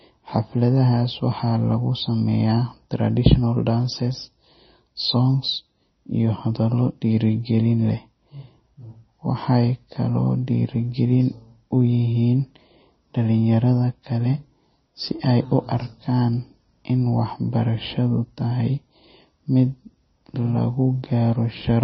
Xafladahaas waxaa lagu sameeyaa traditional dances, songs, iyo hadallo dhiirrigelin leh. Waxay kaloo dhiirrigelin u yihiin dhalinyarada kale si ay u arkaan in waxbarashadu tahay jid lagu gaaro sharaf